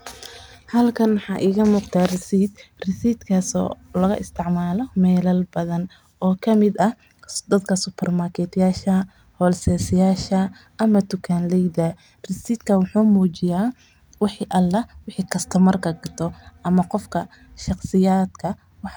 Halkan waxaa iiga muuqda risid oo laga isticmaalo meela badan oo kamid ah dadka tukan leyda wuxuu mujiya dadka waxeey